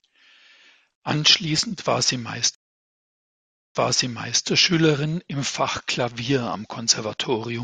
Anschließend war sie Meisterschülerin im Fach Klavier am Konservatorium